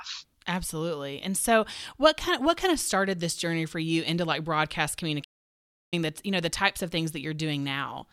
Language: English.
off. Absolutely. And so what kind of, what kind of started this journey for you into like broadcast communication the you know the types of things that you're doing now?